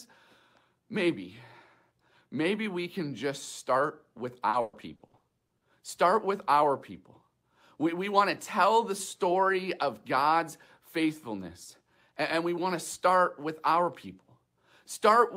Maybe maybe we can just start with our people. Start with our people. We, we want to tell the story of God's faithfulness, and, and we want to start with our people. Start